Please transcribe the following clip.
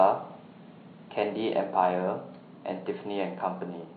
Candy Empire and Tiffany and Company